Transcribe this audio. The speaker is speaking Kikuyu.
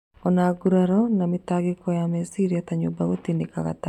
Ona nguraro na mĩtangĩko ya meciria ta nyũmba gũtĩnĩka na